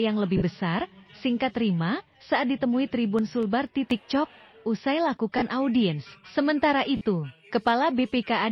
yang lebih besar, singkat terima, saat ditemui Tribun Sulbar titik cok, usai lakukan audiens. Sementara itu, Kepala BPKA